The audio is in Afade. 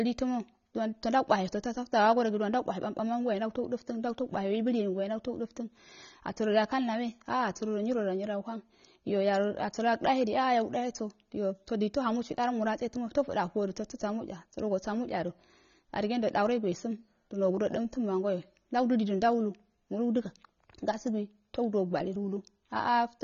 dili təmə duwan fto nduba he ifo to dili saftən agagogi duwan ndubah bambam anguwahe ndu to dəftən ndutoubrahe we biliyangu wahe ndau tou dəfton asərodo yaghang lame a'a asərodo nyiroda nyiro yauhang iyo yaru abəroda yag dahedi a'a yau dalieso iyo todi to hamchide darangmo atseso tomo tofədatudi to samo tcha sərogi go samodo adigendo dau egi we sum nogudo də əriftəri magoyo ndau dilindan lu neudə gasugui to duwa gwaledi ulu a'a fto